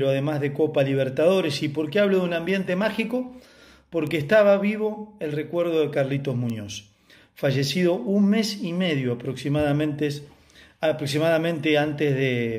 además de Copa Libertadores. ¿Y por qué hablo de un ambiente mágico? Porque estaba vivo el recuerdo de Carlitos Muñoz, fallecido un mes y medio aproximadamente, aproximadamente antes de,